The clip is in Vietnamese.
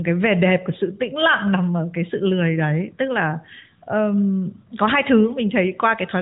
cái vẻ đẹp của sự tĩnh lặng nằm ở cái sự lười đấy tức là um, có hai thứ mình thấy qua cái thói